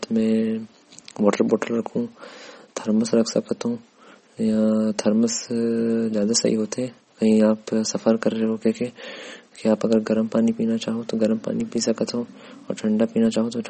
अपन सफर म पी सकत